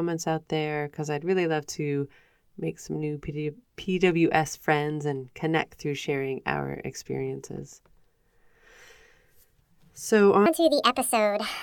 comments out there because I'd really love to make some new PWS friends and connect through sharing our experiences. So, on to the episode.